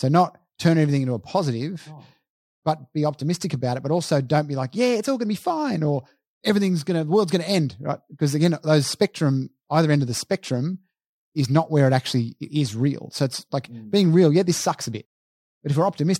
So not turn everything into a positive. Oh but be optimistic about it, but also don't be like, yeah, it's all going to be fine, or everything's going to, the world's going to end, right? Because again, those spectrum, either end of the spectrum is not where it actually is real. So it's like mm. being real, yeah, this sucks a bit. But if we're optimistic,